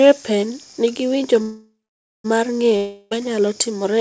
Derepen nigi winjo mar ng’eyo nyalo timore